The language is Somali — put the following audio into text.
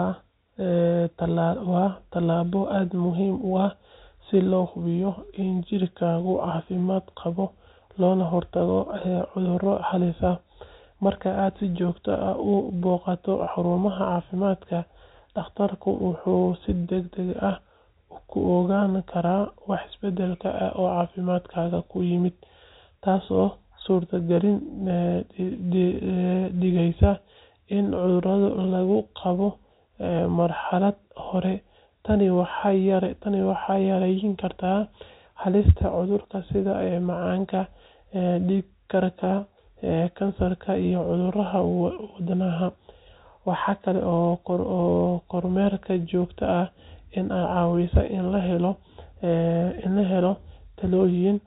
waa tallaabo aad muhiim u ah si loo hubiyo in jirkaagu caafimaad qabo loona hortago cudurro halis ah. Marka aad si joogto ah u booqato xarunta caafimaadka, dhakhtarku wuxuu si degdeg ah ku ogaan karaa wax isbeddel ah oo caafimaadkaaga ku yimid, taasoo suurtogal ka dhigaysa in cudurrada lagu qabto marxalad hore. Tani waxay yareyn kartaa halista cudurro sida macaanka, dhiig karka, kansarka iyo cudurrada wadnaha. Waxaa kale oo kormeerka joogtada ahi kaa caawinayaa in la helo talooyin